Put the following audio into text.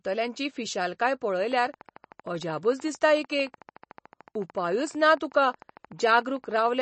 करतल्यांची फिशालकाय पळयल्यार अजापच दिसता एकेक. उपायूच ना तुका जागरूक